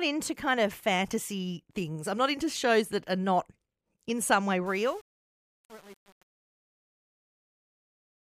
into kind of fantasy things. I'm not into shows that are not in some way real or at least believable. So this generally